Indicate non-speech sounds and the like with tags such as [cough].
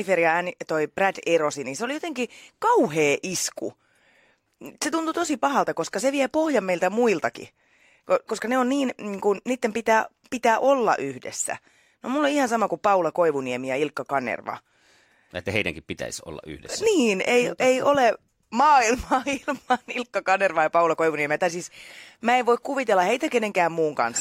Jennifer ja toi Brad erosi, niin se oli jotenkin kauhea isku. Se tuntui tosi pahalta, koska se vie pohjan meiltä muiltakin koska ne on niin, niin kuin, niiden pitää, pitää olla yhdessä. No mulla on ihan sama kuin Paula Koivuniemi ja Ilkka Kanerva. Että heidänkin pitäisi olla yhdessä. Niin, ei, no, ei ole maailmaa [laughs] ilman Ilkka Kanerva ja Paula Koivuniemi. Tai siis mä en voi kuvitella heitä kenenkään muun kanssa.